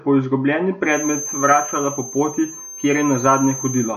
po izgubljeni predmet vračala po poti, kjer je nazadnje hodila.